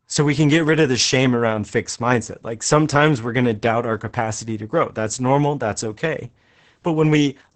So we can get rid of the shame around fixed mindset. Like sometimes we're going to doubt our capacity to grow. That's normal. That's okay. But when we